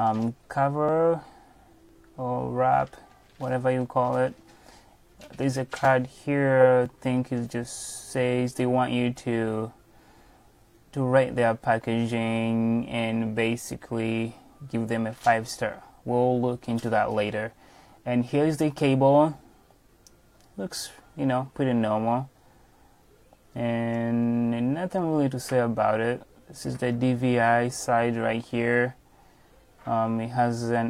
um, cover or wrap whatever you call it. There's a card here I think it just says they want you to to rate their packaging and basically give them a five star we'll look into that later and here's the cable looks you know pretty normal and nothing really to say about it this is the DVI side right here um, it has an